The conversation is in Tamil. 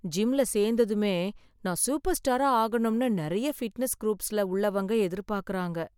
ஜிம்ல சேந்ததுமே நான் சூப்பர்ஸ்டாரா ஆகணும்னு நிறைய ஃபிட்னஸ் குரூப்ஸ்ல உள்ளவங்க எதிர்பார்க்கிறாங்க